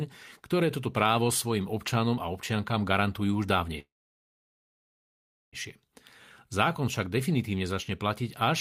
ktoré toto právo svojim občanom a občiankám garantujú už dávnejšie. Zákon však definitívne začne platiť až